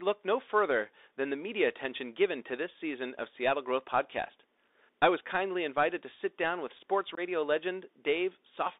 look no further than the media attention given to this season of Seattle Growth Podcast. I was kindly invited to sit down with sports radio legend Dave Softy